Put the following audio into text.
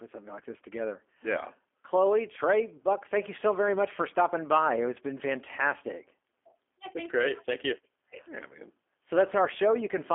put something like this together. Yeah. Chloe, Trey, Buck, thank you so very much for stopping by. It's been fantastic. That's great. Thank you. Yeah, man. So that's our show. You can